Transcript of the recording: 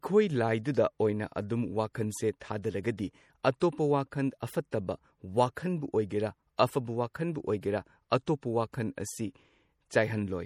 ꯑꯩꯈꯣꯏ ꯂꯥꯏꯗꯨꯗ ꯑꯣꯏꯅ ꯑꯗꯨꯝ ꯋꯥꯈꯟꯁꯦ ꯊꯥꯗꯔꯒꯗꯤ ꯑꯇꯣꯞꯄ ꯋꯥꯈꯟ ꯑꯐꯠꯇꯕ ꯋꯥꯈꯟꯕꯨ ꯑꯣꯏꯒꯦꯔꯥ ꯑꯐꯕ ꯋꯥꯈꯟꯕꯨ ꯑꯣꯏꯒꯦꯔꯥ ꯑꯇꯣꯞꯄ ꯋꯥꯈꯟ ꯑꯁꯤ ꯆꯥꯏꯍꯟꯂꯣꯏ꯫